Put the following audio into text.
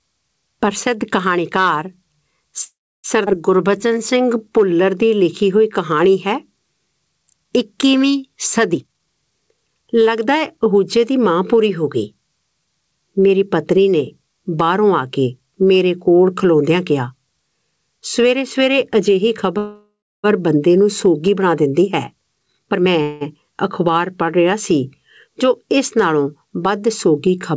ਪ੍ਰਸਿੱਧ ਕਹਾਣੀਕਾਰ ਸਰਦਾਰ ਗੁਰਬਚਨ ਸਿੰਘ ਪੁੱਲਰ ਦੀ ਲਿਖੀ ਹੋਈ ਕਹਾਣੀ ਹੈ 21ਵੀਂ ਸਦੀ ਲੱਗਦਾ ਹੈ ਜੇ ਦੀ ਮਾਂ ਪੂਰੀ ਹੋ ਗਈ ਮੇਰੀ ਪਤਨੀ ਨੇ ਬਾਹਰੋਂ ਆ ਕੇ ਮੇਰੇ ਕੋਲ ਖਲੋਂਦਿਆਂ ਕਿਹਾ ਸਵੇਰੇ ਸਵੇਰੇ ਅਜਿਹੀ ਖਬਰ ਬੰਦੇ ਨੂੰ ਸੋਗੀ ਬਣਾ ਦਿੰਦੀ ਹੈ ਪਰ ਮੈਂ ਅਖਬਾਰ ਪੜ੍ਹ ਰਿਹਾ ਸੀ ਜੋ ਇਸ ਨਾਲੋਂ ਵੱਧ ਸੋਗੀ